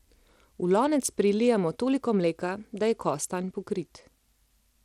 V lonec prilijemo toliko mleka, da je kostanj pokrit.